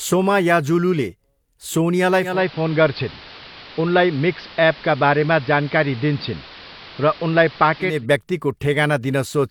सोमायाजुलूले सोनियालाई फोन गर्छिन्, उनलाई मिक्सएपका बारेमा जानकारी दिन्छिन् र उनलाई पाकेट दिने व्यक्तिको ठेगाना दिन